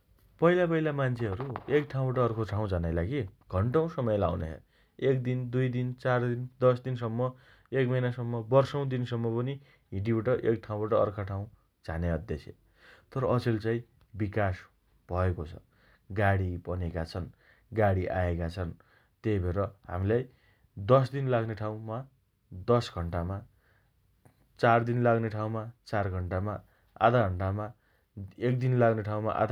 पैला पैला मान्छेहरु एक ठाउँबाट अर्को ठाउँ झानाइ लागि घण्टौं समय लाउने छे । एकदिन दुइ दिन, चार दिन दश दिनसम्म एक महिनासम्म, वर्षौ दिनसम्म पनि हिडिबट एक ठाउँबट अर्का ठाउँ झाने अद्दे छे । तर, अचेल चाइ विकास भएको छ । गाडी बनेका छन् । गाडी आएका छन् । तेइ भएर हम्लाई दश दिन लाग्ने ठाउँमा दश घण्टामा चार दिन लाग्ने ठाउँमा चार घण्टामा आधा घण्टामा एक दिन लाग्ने ठाउँमा आधा